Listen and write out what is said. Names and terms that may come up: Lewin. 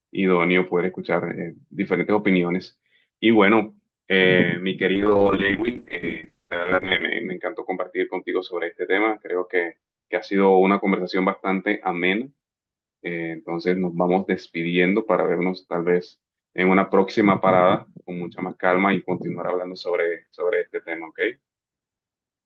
idóneo poder escuchar eh, diferentes opiniones. Y bueno, eh, mi querido Lewin, eh, la verdad me, me- me encantó compartir contigo sobre este tema. Creo que, que ha sido una conversación bastante amena. Eh, entonces nos vamos despidiendo para vernos tal vez en una próxima parada con mucha más calma y continuar hablando sobre, sobre este tema, ¿ok?